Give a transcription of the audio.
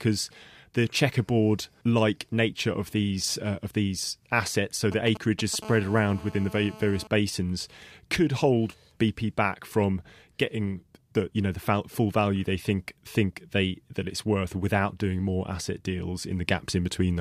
because the checkerboard-like nature of these uh, of these assets, so the acreage is spread around within the va- various basins, could hold BP back from getting the you know the full value they think think they that it's worth without doing more asset deals in the gaps in between